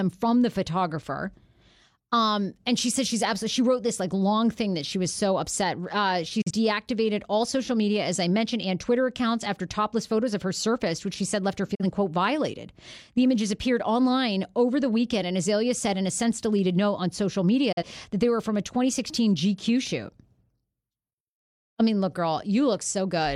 them from the photographer. Um, and she said she's absolutely, she wrote this like long thing that she was so upset. Uh, she's deactivated all social media, as I mentioned, and Twitter accounts after topless photos of her surfaced, which she said left her feeling, quote, violated. The images appeared online over the weekend, and Azalea said in a sense deleted note on social media that they were from a 2016 GQ shoot. I mean, look, girl, you look so good.